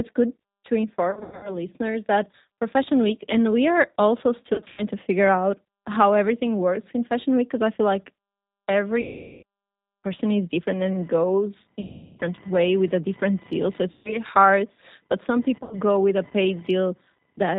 good to inform our listeners that for Fashion Week, and we are also still trying to figure out how everything works in Fashion Week because I feel like every person is different and goes in different way with a different zeal. So it's hard. But some people go with a paid zeal that